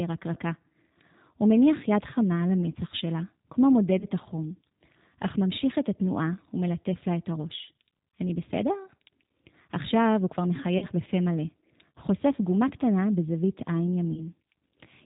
הירקרקה. הוא מניח יד חמה על המצח שלה, כמו מודד את החום, אך ממשיך את התנועה ומלטף לה את הראש. אני בסדר? עכשיו הוא כבר מחייך בפה מלא, חושף גומה קטנה בזווית עין ימין.